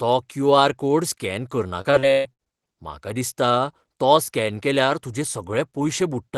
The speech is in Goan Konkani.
तो क्यू. आर. कोड स्कॅन करनाका रे. म्हाका दिसता, तो स्कॅन केल्यार तुजे सगळें पयशे बुडटले.